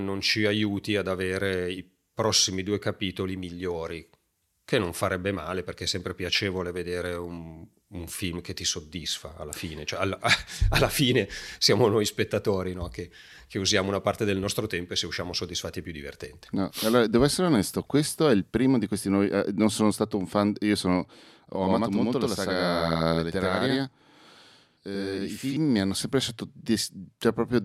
non ci aiuti ad avere i prossimi due capitoli migliori, che non farebbe male perché è sempre piacevole vedere un, un film che ti soddisfa alla fine, cioè alla, alla fine siamo noi spettatori no? che, che, usiamo una parte del nostro tempo e se usciamo soddisfatti è più divertente. No, allora, devo essere onesto, questo è il primo di questi nuovi, eh, non sono stato un fan, io sono, ho amato molto la saga letteraria, eh, i film mi hanno sempre lasciato de- cioè proprio